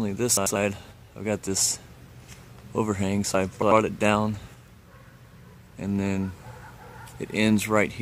this side I've got this overhang so I brought it down and then it ends right